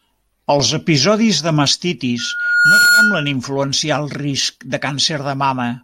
Els episodis de mastitis no semblen influenciar el risc de càncer de mama.